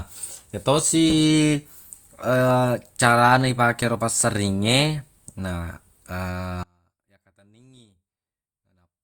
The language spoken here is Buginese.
yatosi carana ipake ero passerringnge na